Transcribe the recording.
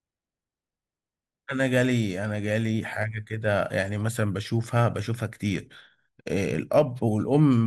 انا جالي انا جالي حاجه كده يعني مثلا بشوفها بشوفها كتير آه، الأب والأم